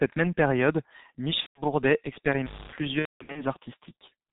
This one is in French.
cette même période, Michel Bourdais expérimente plusieurs domaines artistiques.